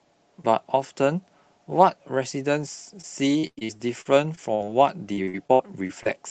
but often what residents see is different from what the report reflects